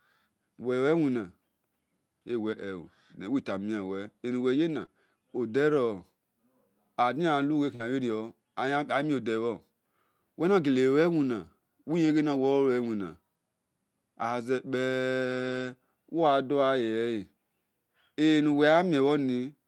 we winna ewe wo yo wa be we lue winna ewe he-o wil tomi wel enuwel yeno ode ro odima gha lughe khian bhi rio amio debhor wel naghele lue wina wil lewe ghe wo lue wina azekpeee oyan do gha lelele ele nuwel yan mie bhor ni